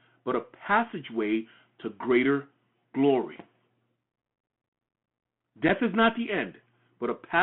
but a passageway to greater glory. Death is not the end, but a